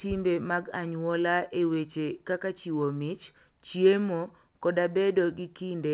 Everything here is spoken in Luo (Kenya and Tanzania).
timbe mag anyuola e weche kaka chiwo mich, chiemo, koda bedo gi kinde